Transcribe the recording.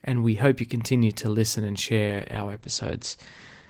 and we hope you continue to listen and share our episodes.